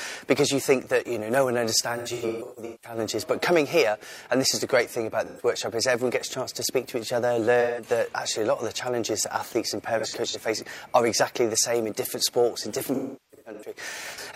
because you think that you know no one understands you you've got all these challenges but coming here and this is the great thing about workshop is everyone gets a chance to speak to each other learn that actually a lot of the challenges that athletes and parents and coaches are facing are exactly the same in different sports in different parts of the country